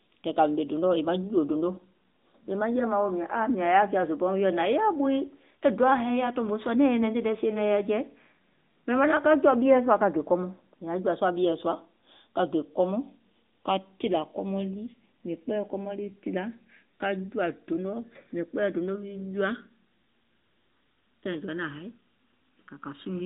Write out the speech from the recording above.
kɛ̀ kȧ ɓèmè donoɔ̀, yèè maŋ jùò dono, yèè maŋ jɛi maŋ woò mìȧŋ è yaȧ kiȧ zòòbɔɔŋ wiɔ̀ hnȧŋ è yaȧ ɓùi, e doaȧ haì è yaȧ tòmò sùȧ, nɛ̀ɛŋ nyɛ̀nɛ̀ŋ nìì lɛ sie nɔŋ e yɛi jɛi, mìŋ manaŋ ka jɔ̀ȧ ɓieɛ̀ sùȧ ka gè kɔmɔŋ, mìŋ yaȧ jɔ̀ȧ sùȧ ɓieɛ̀ sùȧ ka gè kɔmɔŋ, ka tìlȧ kɔmɔŋ lii, mìŋ kpɛɛyɛ̀ kɔmɔŋ lii tìla, ka jùȧ donoɔ̀, mìŋ kpɛɛyɛ̀ dono wii jùȧ tȧìŋ doanȧŋ haì kɛ̀ kȧ kȧ sungie.